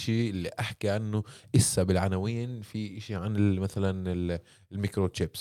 إشي اللي احكي عنه اسا بالعناوين في إشي عن مثلا الميكرو تشيبس